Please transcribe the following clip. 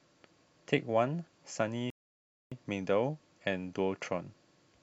Take one Sunny Meadow and Dualtron